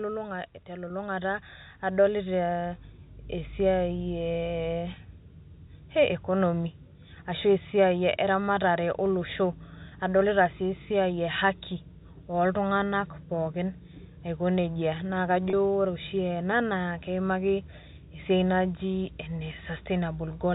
elulungata, adolita esiai eh hee economy ashu esiai eramatare olosho . Adolita si esiai ahaki oltunganak pookin aikonejia. Naa kajo ore oshi ena naa keimaki esiai naji ene sustainable